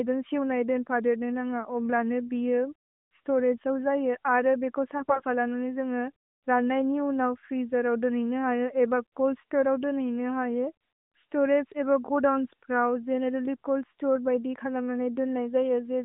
देन्, सिओनै देन् प देन नग। ओब्लने बिए, स्तोरज् सौ जये। अर बेको सफ सलन नै जेन्ग, रन नै निउनौ, फ्रीजेर् औ देन है, एब चोल्द् स्तोरे औ देन है। स्तोरज् एब गुदोन् स्प्रओ, जेनेरेलि चोल्द् स्तोरे बै दि, खल मेने देन नै जये, जे